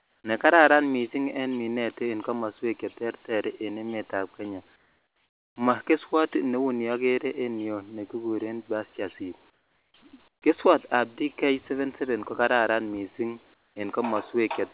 nekararan missing en minet en komoswek cheterter en emet ab Kenya mogeswot neu nioger en yuu nikikuren pusture seed keswot ab D777 ko kararan misingen kmoswek